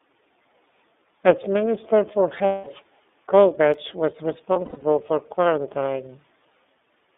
As minister for health, Colebatch was responsible for quarantine.